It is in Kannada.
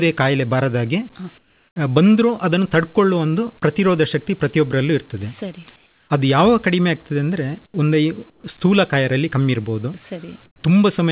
ಕಾಯಿಲೆ ಬಾರದಾಗೆ ಬಂದರೂ ಅದನ್ನು ತಡ್ಕೊಳ್ಳುವ ಒಂದು ಪ್ರತಿರೋಧ ಶಕ್ತಿ ಪ್ರತಿಯೊಬ್ಬರಲ್ಲೂ ಇರ್ತದೆ ಸರಿ ಅದು ಯಾವ ಕಡಿಮೆ ಆಗ್ತದೆ ಅಂದರೆ ಒಂದು ಸ್ಥೂಲಕಾಯರಲ್ಲಿ ಕಮ್ಮಿ ಇರ್ಬೋದು ಸರಿ ತುಂಬ